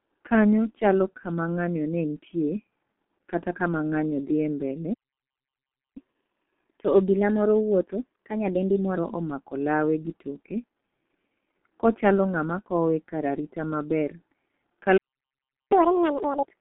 Kanyo chalo kama ng'anyo ne nitie kata kama ng'anyo dhi embele to obila moro wuotho ka nyadendi moro omako lawe gi toke ,kochalo ng'ama kowe kar arita maber kaluwore ni ng'anyo ao bet